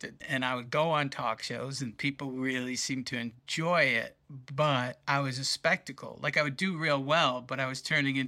And I would go on talk shows, and people really seemed to enjoy it. But I was a spectacle. Like I would do real well, but I was turning